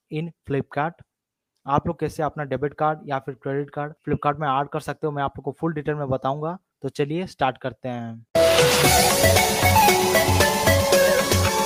इन Flipkart आप लोग कैसे अपना डेबिट कार्ड या फिर क्रेडिट कार्ड फ्लिपकार्ट में ऐड कर सकते हो मैं आप लोग को फुल डिटेल में बताऊँगा तो चलिए स्टार्ट करते हैं